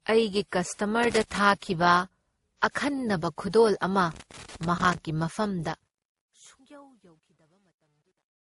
ꯑꯩꯒꯤ ꯀꯁꯇꯃꯔꯗ ꯊꯥꯈꯤꯕ ꯑꯈꯟꯅꯕ ꯈꯨꯗꯣꯜ ꯑꯃ ꯃꯍꯥꯛꯀꯤ ꯃꯐꯝꯗ ꯁꯨꯡꯌꯧ ꯌꯧꯈꯤꯗꯕ ꯃꯇꯝꯗꯨꯗ